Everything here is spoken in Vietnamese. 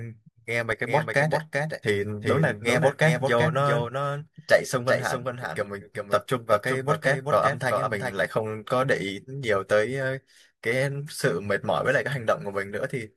nghe mấy cái podcast ấy thì đúng là nghe podcast vô nó chạy xung quanh hẳn kiểu mình tập trung vào cái podcast vào âm thanh ấy mình lại không có để ý nhiều tới ờ, cái sự mệt mỏi với lại cái hành động của mình nữa thì